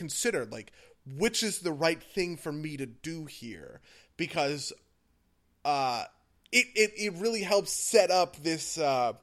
consider, like which is the right thing for me to do here because uh, it, it, it really helps set up this uh,